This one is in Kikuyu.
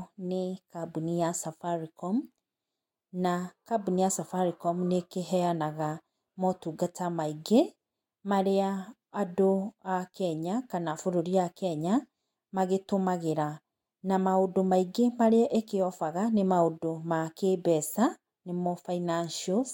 nĩ kambuni ya Safaricom, na kambuni ya Safaricom nĩ ĩkĩheanaga motungata maingĩ, marĩa andũ a Kenya, kana bũrũri akenya magĩtũmĩraga. Na maũndũ maingĩ marĩa makĩ offer -ga nĩ ma kĩmbeca nĩmo financial